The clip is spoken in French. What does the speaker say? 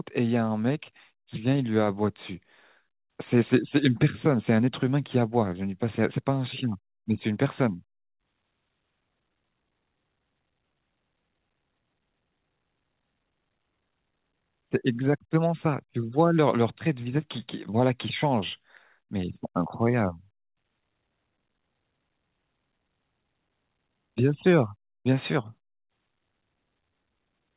et il y a un mec qui vient, il lui aboie dessus. C'est, c'est, c'est une personne, c'est un être humain qui aboie. Je ne dis pas, c'est c'est pas un chien, mais c'est une personne. C'est exactement ça. Tu vois leur, leur trait de visage qui, qui, voilà, qui change. Mais c'est incroyable. Bien sûr, bien sûr.